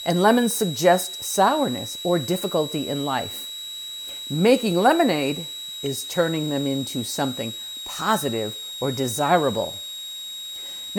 and lemons suggest sourness or difficulty in life. Making lemonade is turning them into something positive or desirable.